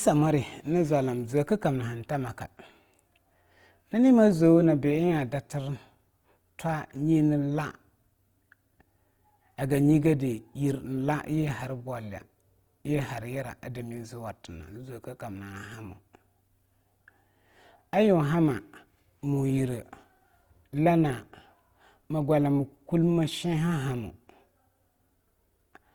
wussa mwari nzwalam zwekkamna hantamaka, nani mazwewe na bi eing adatr twa'a nyenla, a geni gede yir nla yehar bwalya, yi har yira adame nzwartna zwekkamna hanhamaka. Ayunhama mo yire lana mgwalamkulme shenhahamo